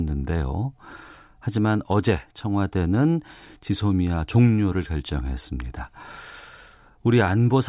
많았었는데요. 하지만 어제 청와대는 지소미아 종료를 결정했습니다. 우리 안보